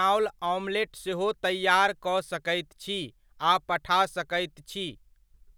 बनाओल ऑमलेट सेहो तैआर कऽ सकैत छी आ पठा सकैत छी।